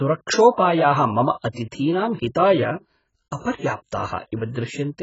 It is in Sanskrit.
सुरक्षोपायाः मम अतिथीनां हिताय अपर्याप्ताः इव दृश्यन्ते।